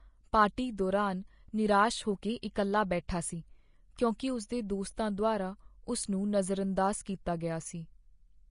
Party ਦੌਰਾਨ ਨਿਰਾਸ਼ ਹੋ ਕੇ ਇਕੱਲਾ ਬੈਠਾ ਸੀ ਕਿਉਂਕਿ ਉਸ ਦੇ ਦੋਸਤਾਂ ਦੁਆਰਾ ਉਸ ਨੂੰ ਨਜ਼ਰਅੰਦਾਜ਼ ਕੀਤਾ ਗਿਆ ਸੀ।